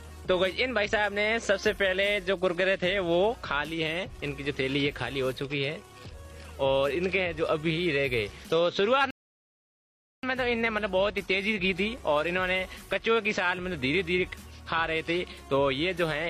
तो गई इन भाई साहब ने सबसे पहले जो कुरकुरे थे वो खाली हैं इनकी जो थैली ये खाली हो चुकी है और इनके हैं जो अभी ही रह गए तो शुरुआत में तो इनने मतलब बहुत ही तेज़ी की थी और इन्होंने कचुए की साल मतलब धीरे धीरे खा रहे थे तो ये जो हैं